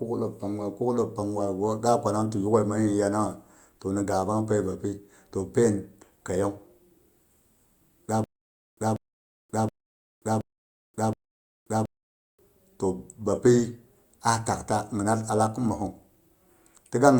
kuk ɗeb pang gwa kuk ɗeb pang gwa ghiwa ga kwanang ti yughai man nyin yanangha to ni gabbang pai bapi. To pain kaiyong ga to bapi a tak ta nyinat alak mhisong ti ga